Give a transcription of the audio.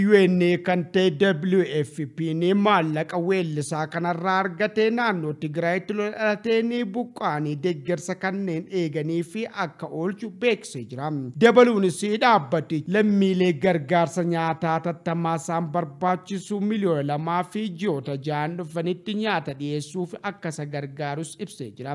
UNA kan ta'e WFP ni maallaqa weellisaa kanarraa argatee naannoo Tigraayitti lolhatee ni buqqaanii deeggarsa kanneen eeganii fi akka oolchu beeksisee jira. Dabaluunis dhaabbati lammiilee gargaarsa nyaataa tattamaa isaan barbaachisu miliyoona lamaa fi ji'oota ja'an dhufanitti nyaata dhiyeessuuf akka isa gargaarus ibsee jira.